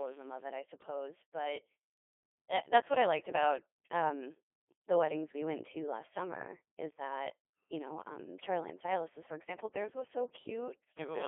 of it, I suppose, but th- eh, that's what I liked about um the weddings we went to last summer is that you know, um, Charlie and Silas's, for example, theirs was so cute. It was. Their